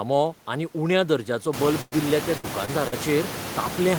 आनी उण्या दर्ज्याचो बल्ब दिल्ल्या त्या दुकानदाराचेर तापलें